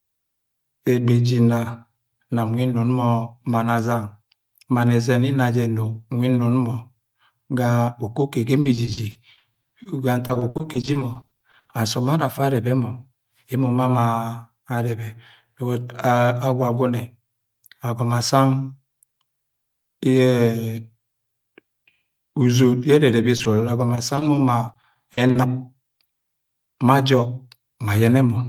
eje inna, nam nwe nnut mọ mann azang, mann ezẹn yẹ nna jẹ nno, nwi nnut mọ gaokoko ẹgẹ mọ ejiji, ga ntak okoko eji mo, esom oma efa arẹbẹ mo emo mama are̱be̱ agwagune, agọmọ asang uzot yẹ ẹrẹ ẹrẹ bẹ esud ọdọt, agọmọ asang mọ enib ma jọp ma ayẹnẹ